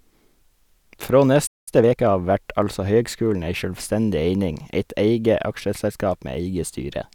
Frå neste veke av vert altså høgskulen ei sjølvstendig eining , eit eige aksjeselskap med eige styre.